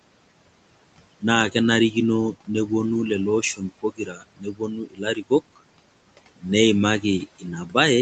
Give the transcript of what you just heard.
naa kenarikino nepuonu lelo oshon pokira newuonu ilarikok, neimaki ina baye